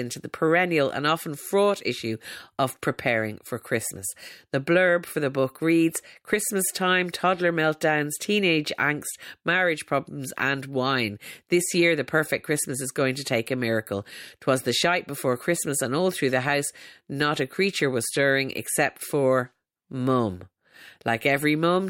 into the perennial and often fraught issue of preparing for Christmas. The blurb for the book reads Christmas time, toddler meltdowns, teenage angst, marriage problems, and wine. This year, the perfect Christmas is going to take a miracle." "Twas the shite before Christmas, and all through the house, not a creature was stirring except for Mum. Like every mum,